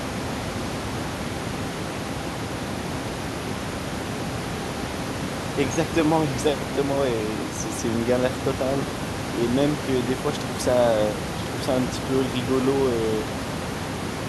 Exactement, exactement. Et c'est c'est une galère totale. Et même que des fois, je trouve ça, euh, je trouve ça un petit peu rigolo, euh,